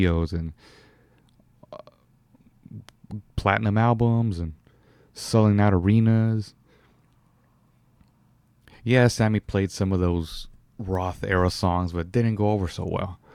videos and uh, platinum albums and selling out arenas. Yeah, Sammy played some of those Roth era songs, but didn't go over so well.